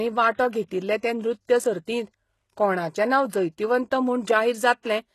वांटो घेतिल्ले ते नृत्य सर्तींत कोणाचें नांव जैतिवंत म्हूण जाहीर जातलें